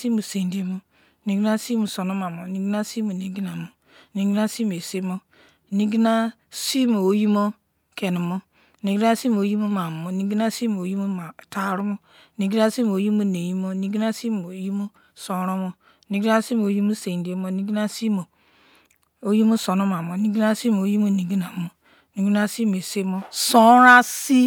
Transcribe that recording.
si mon sondiomon nigina si mon sonoma mon nigina si mon nigina si mon nigina si mon ise mon nigina si mon ogi mon kene mon nigina si mon ogi mamono nigina si mon ogi mon tarumon nigina si mon ogi mon sunrou mon nigina si mon ogi mon sunrou nigina si mon ogi mon sunrou mamon nigina si mon ogi mon nigina si mon ogi mon kene mon nigina si mon ogi mon tarumon nigina si mon ogi mon neinmo nigina si mon ogi mon sunrou mon nigina si mon sonon mamon nigina si mon ogi mon nigina mon nigina si mon ise mon sunrou si